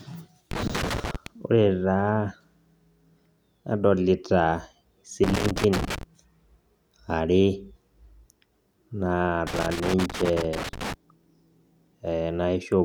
Ore taa nadolita iselenken, are naata ninche naishopo